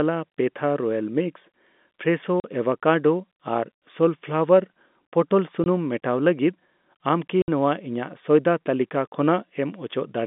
petha royal mix, Fresho avocado ᱟᱨ sunflower ᱯᱚᱴᱚᱞ ᱥᱩᱱᱩᱢ ᱢᱮᱴᱟᱣ ᱞᱟᱹᱜᱤᱫ, ᱟᱢ ᱠᱤ ᱱᱚᱣᱟ ᱤᱧᱟᱜ ᱥᱚᱭᱫᱟ ᱛᱟᱹᱞᱤᱠᱟ ᱠᱷᱚᱱᱟᱜ ᱮᱢ ᱚᱪᱚᱜ